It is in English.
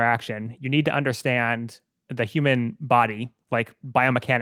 interaction, you need to understand the human body, like biomechanics